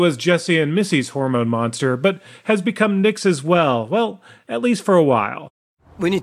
was Jesse and Missy's hormone monster, but has become Nick's as well, well, at least for a while. We need